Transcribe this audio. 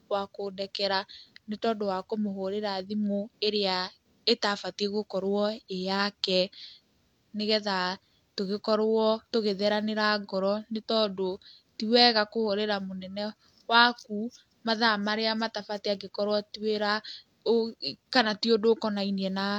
wa kũndekera nĩtondũ wa kũmũhũrĩra thimũ ĩrĩa ĩtabatiĩ gũkorwo ĩyake, nĩgetha tũgĩkorwo tũgĩtheranĩra ngoro nĩtondũ ti wega kũhũrĩra mũnene waku mathaa marĩa matabatiĩ angĩkorwo ti wĩra kana ti ũndũ ũkonainie na